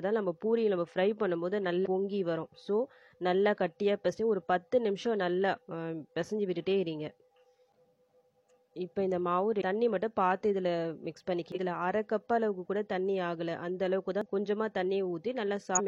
தான் நம்ம பூரி நம்ம ஃப்ரை பண்ணும்போது நல்லா பொங்கி வரும் ஸோ நல்லா கட்டியாக பிசைஞ்சு ஒரு பத்து நிமிஷம் நல்லா பிசைஞ்சு விட்டுட்டே இருங்க இப்போ இந்த மாவு தண்ணி மட்டும் பார்த்து இதில் மிக்ஸ் பண்ணிக்கிங்க இதில் அரை கப் அளவுக்கு கூட தண்ணி ஆகலை அந்த அளவுக்கு கொஞ்சமாக தண்ணி ஊற்றி நல்லா